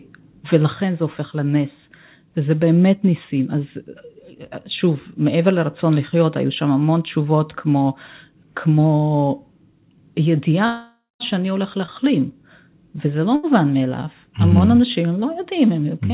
ולכן זה הופך לנס, וזה באמת ניסים. אז שוב, מעבר לרצון לחיות, היו שם המון תשובות כמו, כמו ידיעה שאני הולך להחלים. וזה לא מובן מאליו. Mm-hmm. המון אנשים, הם לא יודעים, הם כן,